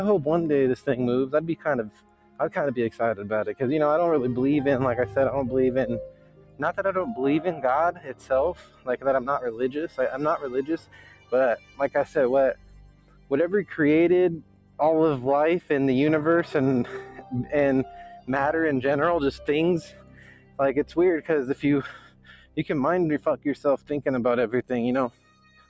hope one day this thing moves. I'd be kind of, I'd kind of be excited about it because you know I don't really believe in, like I said, I don't believe in not that I don't believe in God itself, like that I'm not religious. I, am not religious, but like I said, what whatever created all of life and the universe and and matter in general, just things. Like it's weird because if you you can mind fuck yourself thinking about everything, you know.